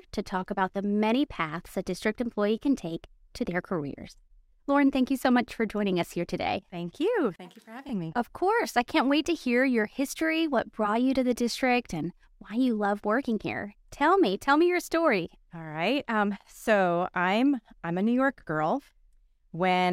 to talk about the many paths a district employee can take to their careers. Lauren, thank you so much for joining us here today. Thank you. Thank you for having me. Of course. I can't wait to hear your history, what brought you to the district, and why you love working here. Tell me, tell me your story. All right. Um, so I'm I'm a New York girl. When